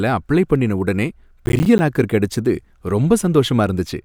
Apply பண்ணின உடனே பெரிய லாக்கர் கிடைச்சது ரொம்ப சந்தோஷமா இருந்துச்சு.